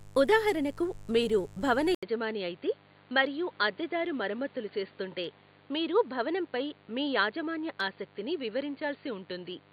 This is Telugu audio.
ఉదాహరణకు, మీరు భవన యజమాని అయితే మరియు అద్దెదారు మరమ్మతులు చేస్తుంటే, మీరు భవనంపై మీ యాజమాన్య ఆసక్తిని వివరించాల్సి ఉంటుంది.